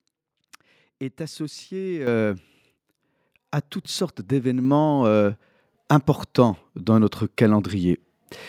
est associée à toutes sortes d'événements importants dans notre calendrier.